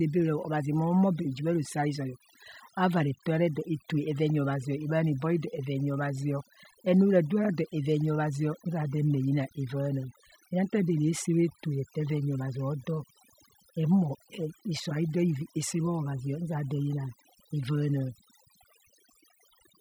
bha re ara bhon obhazi moo humo baa oji bharosoaizoi o. Avaa ra duu ara dọọ a tue enyi obhaziọ a bhaana ibo idoo ara enyi obhaziọ, e nuu ra duu ara doo ava enyi obhaziọ nzia adoo ma yina avaana eyina ntq re tue reto anyi obhazi odoo, ehumo iso aido hirii asaa bho obhazi nzin doo eyina avaana.